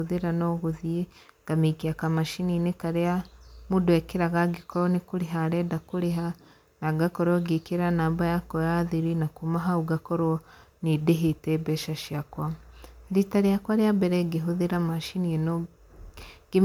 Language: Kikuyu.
no gũthiĩ ngamĩikia kamacini-inĩ karĩa mũndũ ekĩraga angĩkorwo nĩ kũrĩha arenda kũrĩha, na ngakorwo ngĩkĩra namba yakwa ya thiri, na kuuma hau ngakorwo nĩndĩhĩte mbeca ciakwa, rita rĩakwa rĩa mbere ngĩhũthĩra macini ĩno,